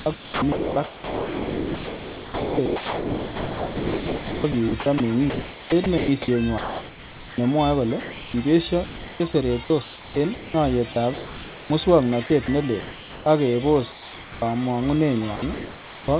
ak somik alak chebo lewenisiet, Ko koyesho ng'atutietab bororiet nebo kiuto meng'ik en meng'isienywan, nemwoe kole kibesho cheseretos en noyetab muswog'notet ne leel, ak kebos kamugenywan bo